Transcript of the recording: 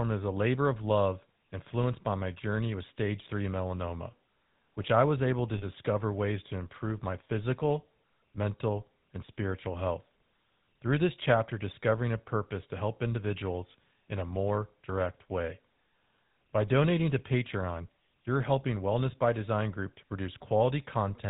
is a labor of love influenced by my journey with stage 3 melanoma, which I was able to discover ways to improve my physical, mental, and spiritual health. Through this chapter, discovering a purpose to help individuals in a more direct way. By donating to Patreon, you're helping Wellness by Design Group to produce quality content,